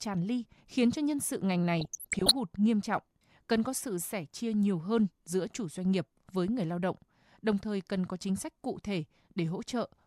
tràn ly khiến cho nhân sự ngành này thiếu hụt nghiêm trọng, cần có sự sẻ chia nhiều hơn giữa chủ doanh nghiệp với người lao động, đồng thời cần có chính sách cụ thể để hỗ trợ